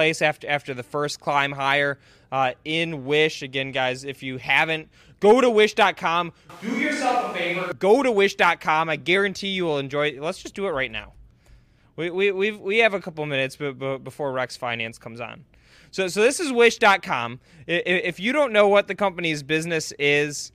place after after the first climb higher uh, in Wish. Again, guys, if you haven't, go to wish.com. Do yourself a favor. Go to wish.com. I guarantee you will enjoy it. Let's just do it right now. We we we've, we have a couple minutes before Rex Finance comes on. So so this is wish.com. If you don't know what the company's business is,